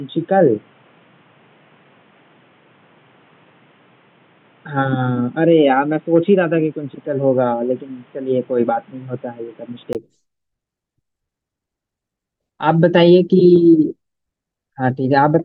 कुंचिकल हाँ अरे यार मैं सोच ही रहा था कि कुंचिकल होगा लेकिन चलिए कोई बात नहीं होता है ये सब मिस्टेक आप बताइए कि हाँ ठीक है आप